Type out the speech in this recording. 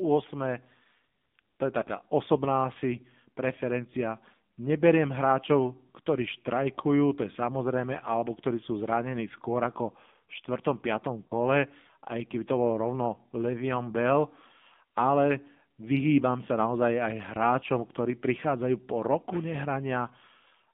8. To je taká osobná si preferencia. Neberiem hráčov, ktorí štrajkujú, to je samozrejme, alebo ktorí sú zranení skôr ako v 4. 5. kole, aj keby to bol rovno Levion Bell, ale vyhýbam sa naozaj aj hráčom, ktorí prichádzajú po roku nehrania,